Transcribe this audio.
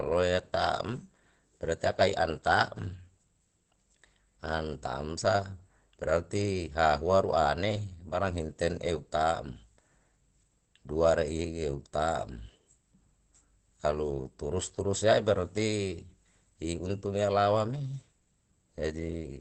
lole ya ta'm berati akae i an ta'm an ta'm sa berati hahua ru ane barang he'u ten eu ta'm dua rei reu ta'm kalu turus turus yae berati i untung yau lawa me jadi